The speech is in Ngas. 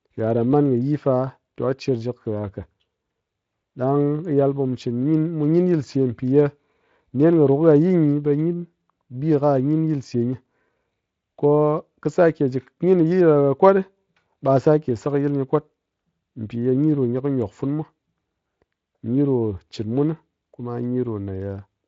Ha ran man kɨ yi fa ko kɨ cirshik ki ha ka, ɗand mu gyin yilse pi ye nen kɨ ru kɨ ha yii ngyi ɓe gyin bi kɨ ha gyin yilse gyi ko kɨ sake ji gyin yii ɗa ha koɗi, ɓa sake sayil gyi kwat pi gyi ɗo ngyi kɨ ngyok